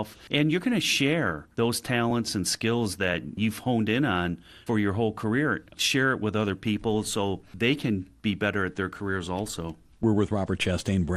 And you're going to share those talents and skills that you've honed in on for your whole career. Share it with other people so they can be better at their careers also. We're with Robert Chastain,